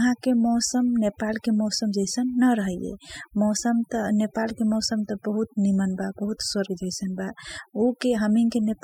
उहाके मौसम नेपालके मौसम जैसन नरहैये मौसम तह नेपालके मौसम बहुत निमनबा बहुत स्वर्ग जैसन बा । उके हमिनके